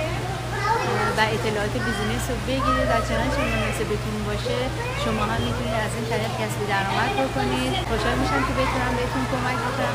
و اطلاعات بیزینس رو بگیرید و چنان شما مناسبتون باشه شما هم میتونید از این طریق کسب درآمد بکنید خوشحال میشم که بتونم بهتون کمک بکنم